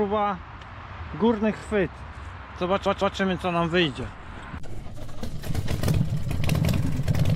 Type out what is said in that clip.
próba górny chwyt. Zobaczymy co nam wyjdzie.